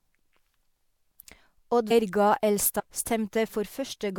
Oddveig Erga Elstad stemte for første